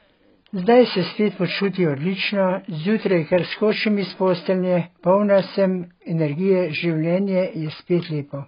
Zdaj se spet počuti odlično: "Zjutraj kar skočim iz postelje, polna sem energije, življenje je spet lepo!